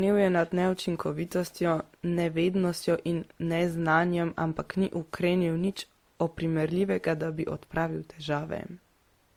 je nad neučinkovitostjo, nevednostjo in neznanjem, ampak ni ukrenil nič oprijemljivega, da bi odpravil težave.